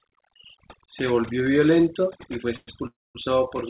Se volvió violento y fue expulsado por su